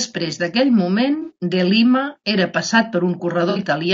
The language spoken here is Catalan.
després d'aquell moment, De Lima era passat per un corredor italià